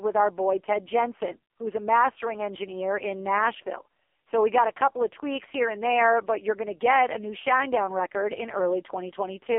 with our boy Ted Jensen, who's a mastering engineer in Nashville. So we got a couple of tweaks here and there, but you're going to get a new Shinedown record in early 2022.